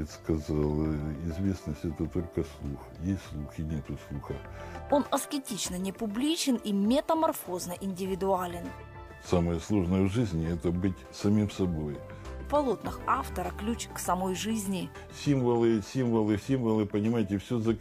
сказал, «Э, известность – это только слух. Есть слух и нет слуха. Он аскетично не публичен и метаморфозно индивидуален. Самое сложное в жизни – это быть самим собой – полотнах автора ключ к самой жизни. Символы, символы, символы, понимаете, все